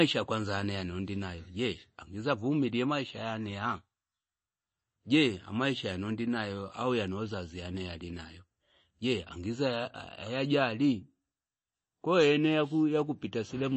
maisha yane indimanga angizavumieyane ya je maisha indinayo au yana azazi yalinayo angiza ayajali ko yene yakupita sile